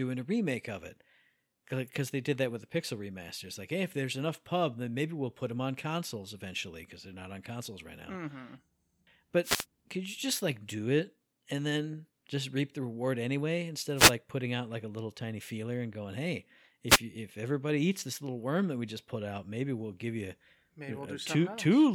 doing a remake of it because they did that with the pixel remasters like hey if there's enough pub then maybe we'll put them on consoles eventually because they're not on consoles right now mm-hmm. but could you just like do it and then just reap the reward anyway instead of like putting out like a little tiny feeler and going hey if you if everybody eats this little worm that we just put out maybe we'll give you maybe we'll uh, do two else. two